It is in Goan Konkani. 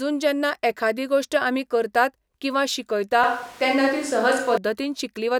जेन्ना एखादी गोश्ट आमी करतात किंवा शिकयता तेन्ना ती सहज पद्दतीन शिकली